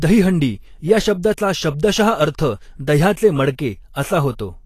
दहीहंडी या शब्दाचा शब्दशहा अर्थ दह्याचे मडके असा होतो.